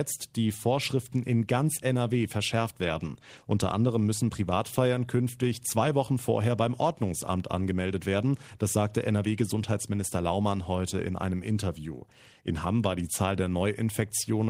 jetzt die Vorschriften in ganz NRW verschärft werden. Unter anderem müssen Privatfeiern künftig zwei Wochen vorher beim Ordnungsamt angemeldet werden. Das sagte NRW-Gesundheitsminister Laumann heute in einem Interview. In Hamm war die Zahl der Neuinfektionen